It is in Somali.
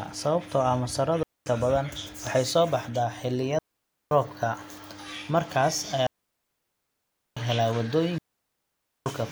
sababtoo ah masaaradu inta badan waxay soo baxdaa xilliyada roobka, markaas ayaana helaa waddooyinka dhulka